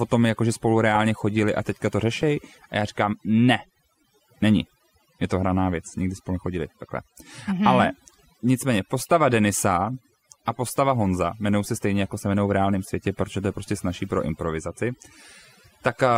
tom, jako že spolu reálně chodili a teďka to řešej a já říkám ne, není. Je to hraná věc, nikdy spolu nechodili, takhle. Mm-hmm. Ale nicméně postava Denisa a postava Honza, jmenují se stejně jako se jmenují v reálném světě, protože to je prostě snaží pro improvizaci, tak a,